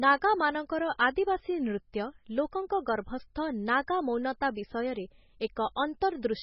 ନାଗାମାନଙ୍କର ଆଦିବାସୀ ନୃତ୍ୟ ଲୋକଙ୍କ ଗର୍ଭସ୍ଥ ନାଗା ମୌନତା ବିଷୟରେ ଏକ ଅନ୍ତର୍ଦୃଷ୍ଟି